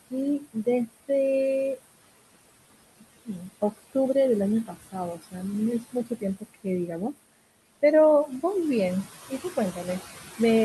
aquí desde hmm, octubre del año pasado, o sea, no es mucho tiempo que digamos, pero voy bien. Y tú cuéntame, me